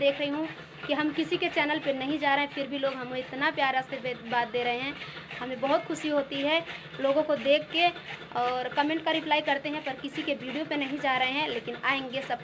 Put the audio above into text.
देख रही हूँ कि हम किसी के चैनल पर नहीं जा रहे हैं फिर भी लोग हमें इतना प्यार आशीर्वाद दे रहे हैं हमें बहुत खुशी होती है लोगों को देख के और कमेंट का रिप्लाई करते हैं पर किसी के वीडियो पर नहीं जा रहे हैं लेकिन आएँगे सबके